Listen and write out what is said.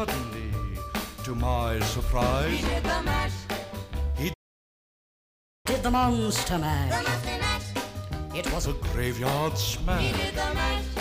suddenly, to my surprise, he did the mash. He did the monster mash. The monster mash. It was a graveyard smash. He did the mash.